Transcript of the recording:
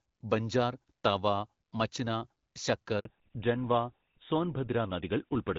ബഞ്ചാർ, തവ, മച്ന, ശക്കർ, ഡെൻവ, സോൻഭദ്ര നദികൾ ഉൾപ്പെടുന്നു.